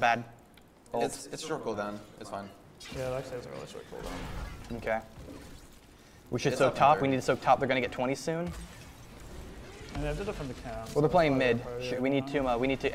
bad. Ult. It's it's short cooldown. It's fine. Yeah, it actually has a really short cooldown. Okay. We should it's soak top. We need to soak top. They're gonna get 20 soon. the Well, they're playing mid. Should, we need to uh, we need to